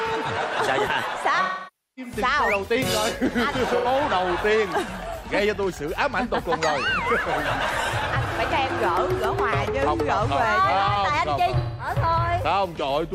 sao vậy sao từ sao? đầu tiên rồi anh... số đầu tiên gây cho tôi sự ám ảnh tột cùng rồi anh phải cho em gỡ gỡ ngoài chứ không, gỡ không, về không, không, tại anh chơi thôi không trời ơi